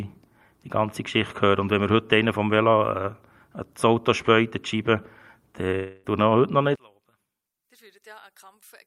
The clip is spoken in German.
die ganze Geschichte hören. Und wenn wir heute einen vom Velo äh, das Auto späut, die dann tun wir heute noch nicht loben. Der führt ja einen Kampf gegen